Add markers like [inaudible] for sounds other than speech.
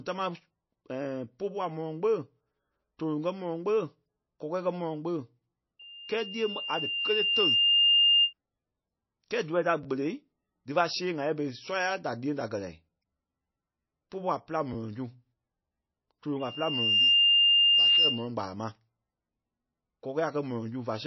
tamaa [hesitation] popo a mɔlɔŋ kpele tóloŋ kɛ mɔloŋ kpele, kɔkɛ̂ɛ kɛ mɔlɔŋ kpele. Kɛɛ lîyaŋ ɓé a díkelee téli. Kɛɛ díwɔi da kpele dífa see ŋa yɛ berei sɔ́ya da lîyaŋ da gɛ́ lai. Popo a pîlaŋ mɔlɔŋ su, tóloŋ a pîlaŋ mɔlɔŋ su va sɛlɛŋ mɔlɔŋ gbaa ma. Kɔkɛ̂ɛ a kɛ̀ mɔlɔŋ su va